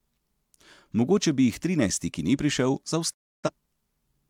Mogoče bi jih trinajsti, ki ni prišel, zaustavil.